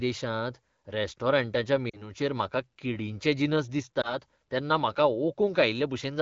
देशांत रेस्टॉरंटांच्या मेनूचेर म्हाका किडींचे जिनस दिसतात तेन्ना म्हाका ओकूंक आयिल्लेभशेन